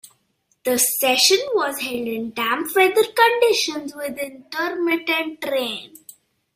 The session was held in damp weather conditions with intermittent rain.